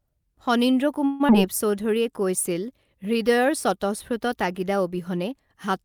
ফনীন্দ্ৰ কুমাৰ দেৱচৌধুৰীয়ে কৈছিল হৃদয়ৰ স্বতঃস্ফূৰ্ত তাগিদা অবিহনে